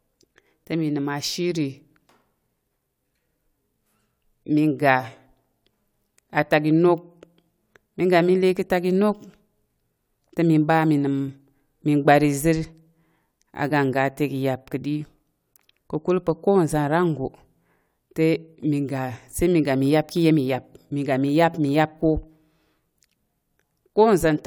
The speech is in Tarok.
ta mi nəm ashiri mi ga a tak inok mi ga mi le ka tak inok te mi ɓa mi nəm mi gbar izər a ga ga ltak yap kadi ka̱kul pa̱ ko nze nra nggo te mi ga sai mi ga mi yap ka̱ iya̱m iyap mi ga mi yap mi yap ko ko nza̱ ntan